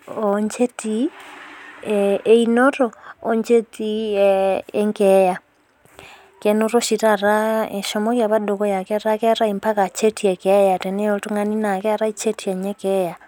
oo ncheti ee into oo nchetii ee enkeya. Kenoto oshi taata eshomoki apa dukuya keeta keetai mpaka ncheti ee keeta teneye oltung'ani naa keetai cheti enye ee keyau.